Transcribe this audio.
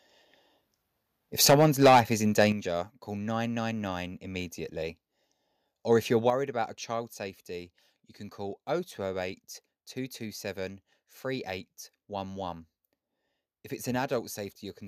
If someone's life is in danger, call 999 immediately. Or if you're worried about a child's safety, you can call 0208 227 3811. If it's an adult safety you're